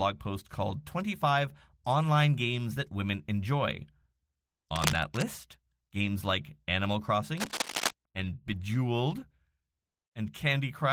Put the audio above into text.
blog post called 25 Online Games That Women Enjoy. On that list, games like Animal Crossing and Bejeweled and Candy